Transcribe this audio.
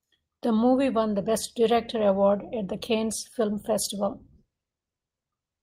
The movie won the Best Director award at the Cannes Film Festival.